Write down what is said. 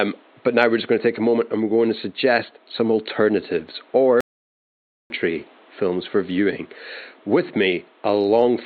but now we're just going to take a moment and we're going to suggest some alternatives or complementary films for viewing. With me, along